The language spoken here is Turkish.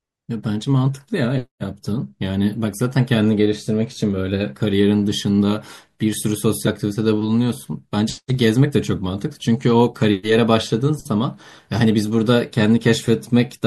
Ya bence mantıklı ya yaptığın. Yani bak zaten kendini geliştirmek için böyle kariyerin dışında bir sürü sosyal aktivitede bulunuyorsun. Bence gezmek de çok mantıklı. Çünkü o kariyere başladığın zaman e, hani biz burada kendini keşfetmek